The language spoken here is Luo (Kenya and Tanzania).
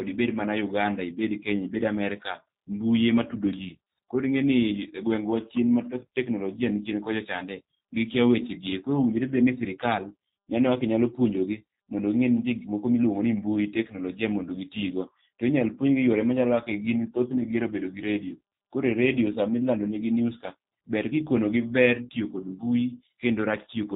ibed uganda , ibed America ,mbui ematudoji koro ingeni gwengwa teknlojia ni chien. Gikia wachegi koro sirikal onego bed ni punjogi mondo gi nge ni nitir gik moko kaka teknlojia kod mbui mondo gitigo. To inyalo puonjgi e yo mar redio nikech gihero bet kod redio. koro e redio sama ilando negi news ka to ber ka ikono gi ber tiyo kod mbui kod rachne